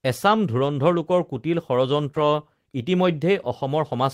এচাম ধুৰন্ধৰ লোকৰ কুটিল ষড়যন্ত্ৰ ইতিমধ্যেই অসমৰ